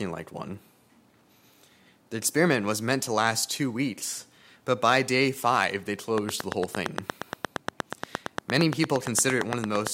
like one. The experiment was meant to last two weeks, but by day five, they closed the whole thing. Many people consider it one of the most